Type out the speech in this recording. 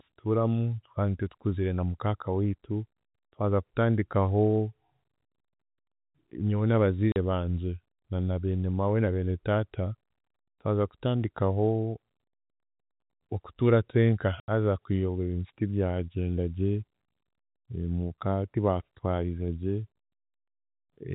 nitutuuramu tuka niitwe tukuzire na mukaaka wiitu, twaza kutandikaho nyowe n'abaziire bangye na na biine mawe na beene taata twaza kutandikaho okutuura twenka, haza kwiha obwe ebintu tibyagyendagye, omuka tibatutwarizagye